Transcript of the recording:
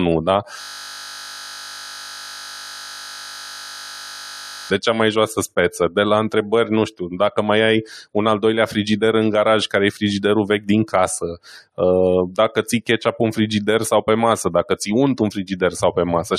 nu, da? de cea mai joasă speță, de la întrebări, nu știu, dacă mai ai un al doilea frigider în garaj care e frigiderul vechi din casă, uh, dacă ții ketchup un frigider sau pe masă, dacă ții unt un frigider sau pe masă